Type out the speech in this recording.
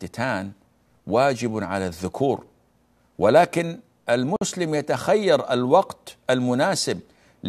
الاختتان واجب على الذكور ولكن المسلم يتخير الوقت المناسب